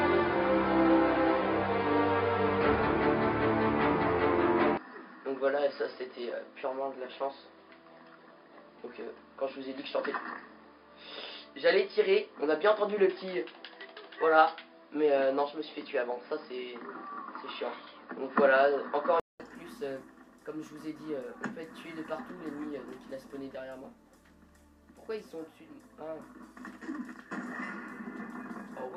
voilà, et ça c'était euh, purement de la chance. Donc euh, quand je vous ai dit que je tentais... J'allais tirer, on a bien entendu le petit... Voilà, mais euh, non, je me suis fait tuer avant, ça c'est chiant. Donc voilà, encore une fois de plus, comme je vous ai dit, on peut être tué de partout, l'ennemi, donc il a spawné derrière moi. Pourquoi ils sont au-dessus de... Ah. Oh